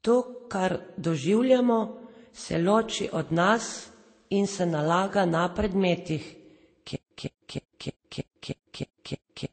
To, kar doživljamo, se loči od nas in se nalaga na predmetih, ki